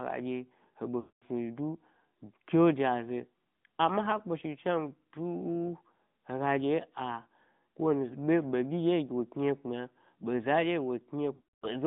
hega ɗye he be snu yi du kyo de azae-anna ha kpeshi chna ntu-hega ɗye yi gi wo kni he kpmi yna, be za wo be za wo ɗye yi wo kni he kpmi za nɗye